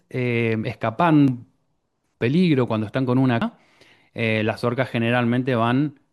eh, escapando un peligro cuando están con una cría, eh, las orcas generalmente van